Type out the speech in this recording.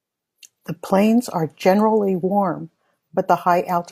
The plains are generally warm but the higher altitudes